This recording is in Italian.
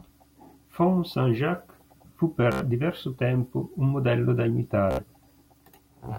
Fonds-Saint-Jacques fu per diverso tempo un modello la imitare.